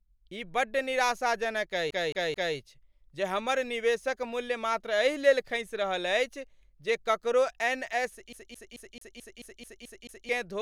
ई बड्ड निराशाजनक अछि जे हमर निवेशक मूल्य मात्र एहि लेल खसि रहल अछि जे ककरो एनएसई केँ